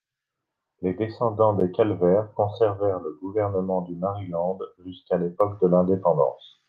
Les descendants des Calvert conservèrent le gouvernement du Maryland jusqu'à l'époque de l'indépendance.